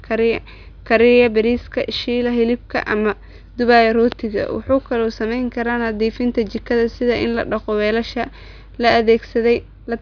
kariyaya bariiska, shiilaya hilibka ama dubaya rootiga. Wuxuu kaloo samayn karaa nadiifinta jikada sida in la dhaqo weelasha la adeegsaday, la